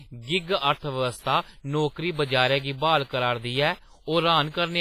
gig अर्थव्यवस्था नौकरी-बजारै गी ब्हाल करा 'रदी ऐ, ओह् हैरान करने